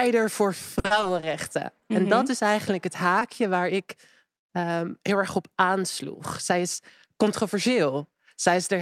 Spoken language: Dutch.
voor vrouwenrechten. En mhm. dat is eigenlijk het haakje waar ik ehm, heel erg op aansloeg. Zij is controversieel. Zij is haar